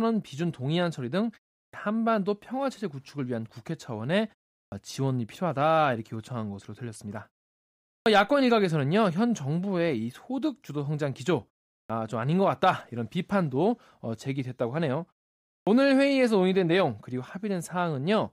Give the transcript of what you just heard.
선언 비준 동의안 처리 등 한반도 평화 체제 구축을 위한 국회 차원의 어, 지원이 필요하다 이렇게 요청한 것으로 들렸습니다. 어, 야권 일각에서는요 현 정부의 이 소득 주도 성장 기조 아, 좀 아닌 것 같다. 이런 비판도 어, 제기됐다고 하네요. 오늘 회의에서 논의된 내용 그리고 합의된 사항은요.